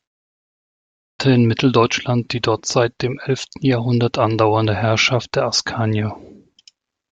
in Mitteldeutschland die dort seit dem elften Jahrhundert andauernde Herrschaft der Askanier.